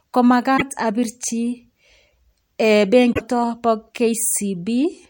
komakat apirchi benkinoto bo KCB